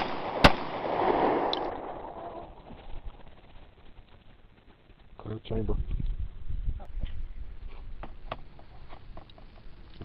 Clear the chamber. Oh. Good